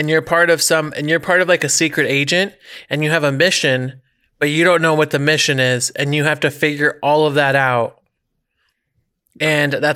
you're part of some and you're part of like a secret agent and you have a mission but you don't know what the mission is and you have to figure all of that out and that's